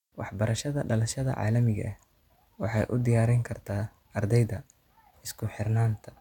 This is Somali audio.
Waxbarashada dhalashada caalamiga ah waxay u diyaarin kartaa ardayda isku xirnaanta.